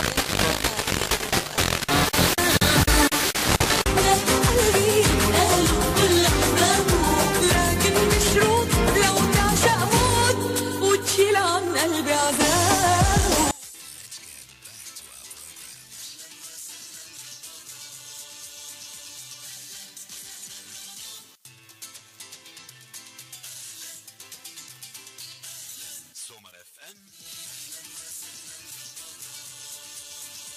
Let's get back to our program. Summer FM.